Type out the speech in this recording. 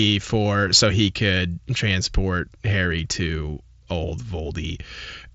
key for so he could transport Harry to old Voldy.